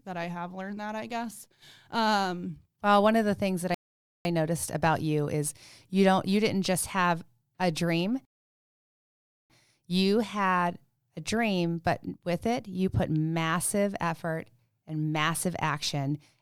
that, I have learned that, I guess. Um, well, one of the things that I noticed about you is you don't, you didn't just have a dream, you had a dream, but with it, you put massive effort and massive action